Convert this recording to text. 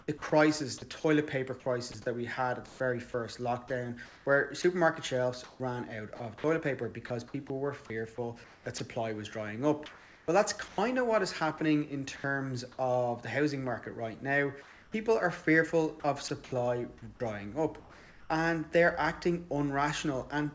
the crisis, the toilet paper crisis that we had at the very first lockdown, where supermarket shelves ran out of toilet paper because people were fearful that supply was drying up. Well, that's kind of what is happening in terms of the housing market right now. People are fearful of supply drying up and they're acting unrational and